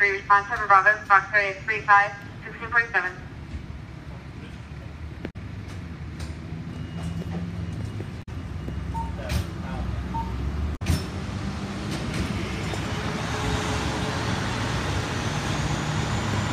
response 7 Bravo, box area 35, 1647.